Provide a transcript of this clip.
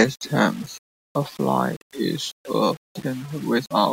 basic terms, a fly is a tent without